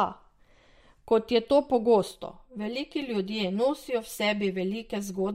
A, kot je to pogosto, veliki ljudje nosijo v sebi velike zgodbe,